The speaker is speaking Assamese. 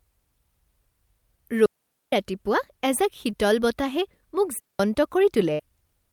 ৰাতিপুৱা এজাক শীতল বতাহে মোক জীৱন্ত কৰি তোলে